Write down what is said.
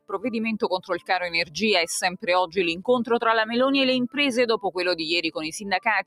provvedimento contro il caro energia è sempre oggi l'incontro tra la Meloni e le imprese dopo quello di ieri con i sindacati